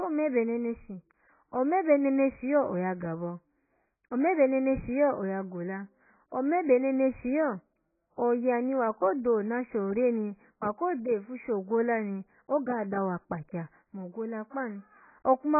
mebe neneshi omebe neneshi yo oya gabo omebe neneshi yo oya gola omebe neneshiyo, oya ni wako dona sho re ni, kwa ko efu sho gwola ni, oga dawakpakya mo gwola kpanu okuma